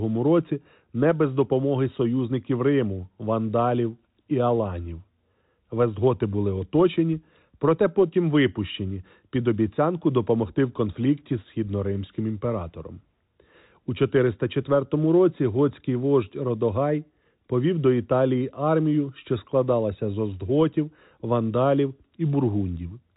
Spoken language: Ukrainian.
році не без допомоги союзників Риму, вандалів і аланів. Вестготи були оточені, проте потім випущені під обіцянку допомогти в конфлікті з східноримським імператором. У 404 році готський вождь Родогай повів до Італії армію, що складалася з остготів, вандалів і бургундів.